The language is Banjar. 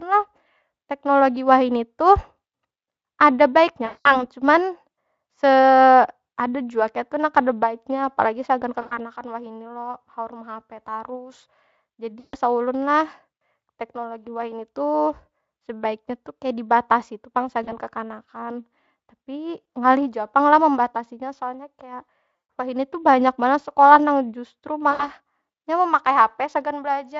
lah, teknologi wahini tuh ada baiknya Cuma ada jua kaytu nah kada baiknya. Apalagi sagan kekanakan wahini lo, haur mehape tarus. Jadi asa ulun lah, teknologi wahini tuh sebaiknya tu kaya dibatasi tu pang sagan kekanakan. Tapi ngalih jua pang lah membatasinya. Soalnya kaya, wahini tuh banyak banar sekolah nang justru malah nya memakai hape sagan belajar.